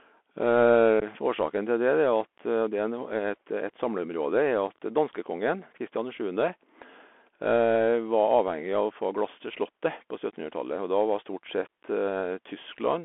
f Årsaken til det, det er jo at det nå er et et samleområde, er jo at danskekongen, Christian den sjuende, var avhengig av å få glass til slottet på søttenhundretallet, og da var stort sett Tyskland,